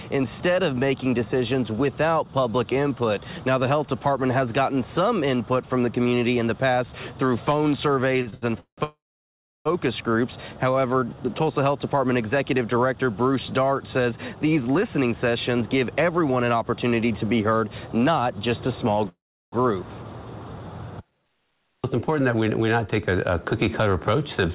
instead of making decisions without public input. Now, the health department has gotten some input from the community in the past through phone surveys and focus groups. However, the Tulsa Health Department Executive Director Bruce Dart says these listening sessions give everyone an opportunity to be heard, not just a small group it's important that we, we not take a, a cookie cutter approach to the